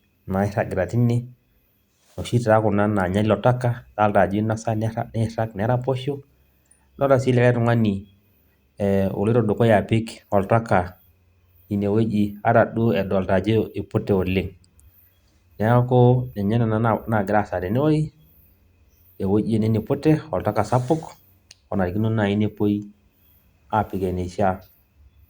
nairragita tine, noshi taa kuna naanya ilo taka, dolta ajo inosa niirrag, neraposho. Adolta si likae tung'ani oloito dukuya apik oltaka inewueji ata duo edolta ajo ipute oleng. Neeku ninye nena nagira aasa tenewoi, ewueji ene nipute, oltaka sapuk, onarikino nai nepoi, apik eneishaa.